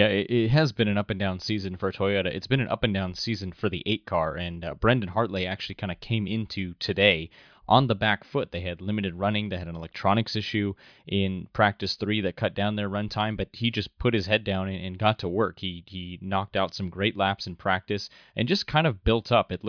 it, has been an up and down season for Toyota. It's been an up and down season for the eight car, and uh, Brendan Hartley actually kind of came into today on the back foot. They had limited running, they had an electronics issue in practice three that cut down their run time, but he just put his head down and, and got to work. He he knocked out some great laps in practice and just kind of built up. It